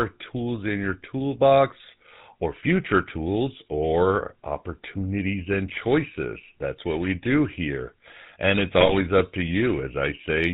tools in your toolbox or future tools or opportunities and choices. That's what we do here. And it's always up to you. As I say,